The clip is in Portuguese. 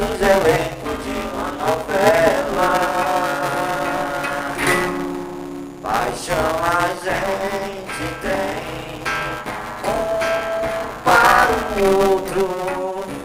elenco de uma novela. Paixão a gente tem Outro,